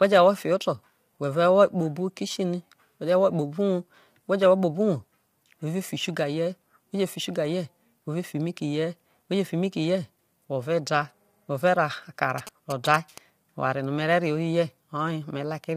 wheive ewoi kpobo kitchen wheve wo kpoboueou where ve fi ougar fihie whe ve fi milk fihie whe ve da whe ve ro akara ro aal oware nome re re koyohie